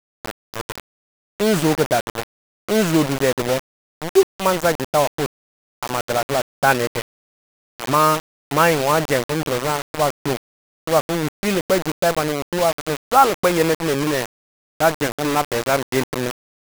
osi nɔ dula na, nzo kida dubo, nzo dɛ dub duk nza aita nwa kɔ osi ama dula kɔ la dɔ ta nɛ kɛɛ na ama mayi nwa jɛn kɔ ndrɔ zaa kɔ ba shon kɔ lukpɛ agita ibanɛ wisa kɔsɔ zwa lukpɛ aya mɛ kɔ imɛ ninɛ, kɔ ajɛ kɔ nvɛ rije antru na,